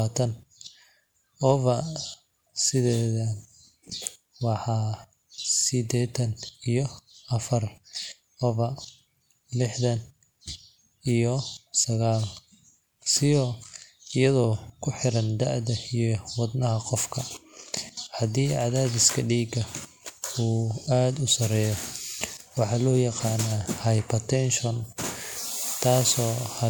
labaatan over siddeetan, ama siddeetan iyo afar over lixdan iyo sagaal, iyadoo ku xiran da'da iyo xaaladda qofka. Haddii cadaadiska dhiigga uu aad u sarreeyo, waxaa loo yaqaan hypertension, taasoo